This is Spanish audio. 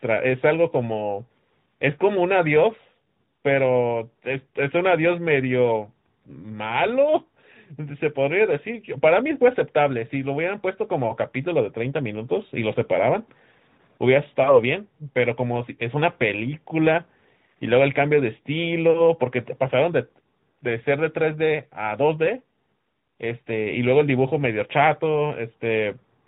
es algo como, es como un adiós, pero es, es un adiós medio malo, se podría decir. Yo- Para mí fue aceptable, si lo hubieran puesto como capítulo de 30 minutos y lo separaban hubiera estado bien, pero como si- es una película y luego el cambio de estilo, porque te- pasaron de, de ser de 3D a 2D, este, y luego el dibujo medio chato, este,